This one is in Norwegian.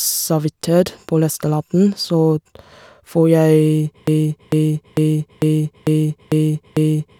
servitør på restauranten, så får jeg